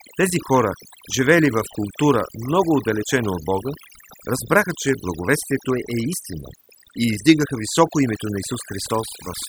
Тези хора, живели в култура много отдалечена от Бога, разбраха, че благовестието е истина – и издигаха високо името на Исус Христос в